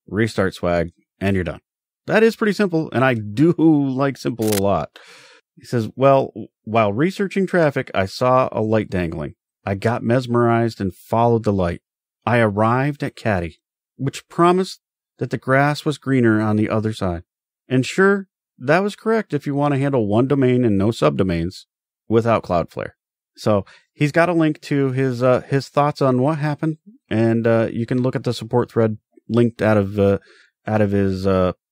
restart swag, and you're done. That is pretty simple, and I do like simple a lot. He says, Well, while researching Traefik, I saw a light dangling. I got mesmerized and followed the light. I arrived at Caddy, which promised that the grass was greener on the other side. And sure, that was correct if you want to handle one domain and no subdomains without Cloudflare. So he's got a link to his uh, his thoughts on what happened, and uh, you can look at the support thread linked out of uh, out of his uh,